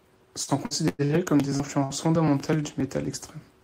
' sont considérés comme des influences fondamentales du metal extrême.